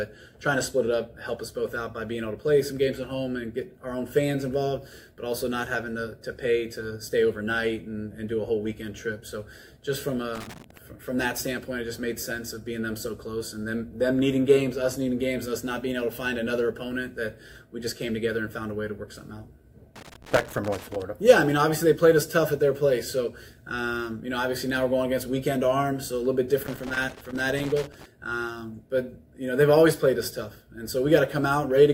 trying to split it up, help us both out by being able to play some games at home and get our own fans involved, but also not having to, to pay to stay overnight and, and do a whole weekend trip. So just from a from that standpoint, it just made sense of being them so close and them them needing games, us needing games, us not being able to find another opponent. That we just came together and found a way to work something out. Back from North Florida. Yeah, I mean, obviously they played us tough at their place, so um, you know, obviously now we're going against Weekend Arms, so a little bit different from that from that angle. Um, but you know, they've always played us tough, and so we got to come out ready to